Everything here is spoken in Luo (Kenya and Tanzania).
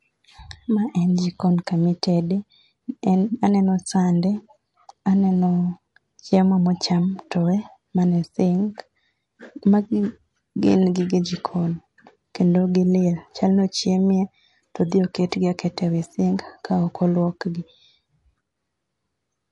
Ma en jikon kama itede. En aneno sande, aneno chiemo mocham towe ma nie sink. Magi gin gige jikon kendo gilil. Chal ni ochiemie, todhi oketgi aketa e wi sink ka ok oluokgi.